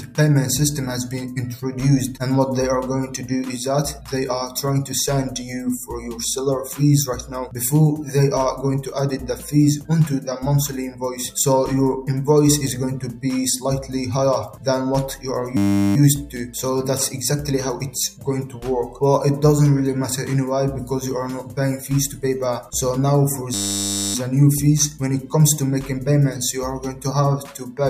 payment system has been introduced and what they are going to do is that they are trying to send you for your seller fees right now. Before they are going to add the fees onto the monthly invoice. So your invoice is going to be slightly higher than what you are used to. So that's exactly how it's going to work. But it doesn't really matter matter in a while because you are not paying fees to PayPal. So now for the new fees, when it comes to making payments, you are going to have to pay